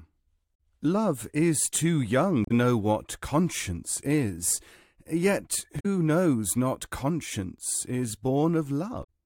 Love is too young know what conscience is, yet who knows not conscience is born of love?